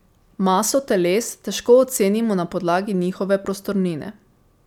Maso teles težko ocenimo na podlagi njihove prostornine.